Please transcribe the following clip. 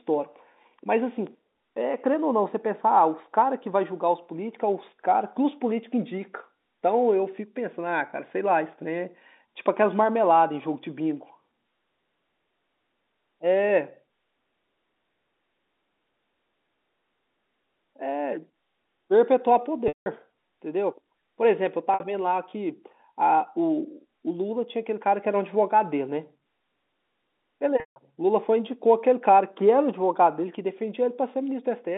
histórico. Mas, assim, é, crendo ou não, você pensar, ah, os caras que vai julgar os políticos, é os caras que os políticos indicam. Então eu fico pensando, ah, cara, sei lá, esse trem é tipo aquelas marmeladas em jogo de bingo. É, perpetuar poder, entendeu? Por exemplo, eu tava vendo lá que a, o, o Lula tinha aquele cara que era um advogado dele, né? Beleza, o Lula foi e indicou aquele cara que era o advogado dele, que defendia ele pra ser ministro do